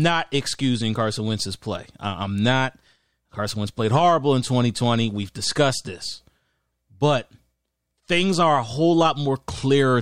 not excusing carson wentz's play i'm not carson wentz played horrible in 2020 we've discussed this but things are a whole lot more clearer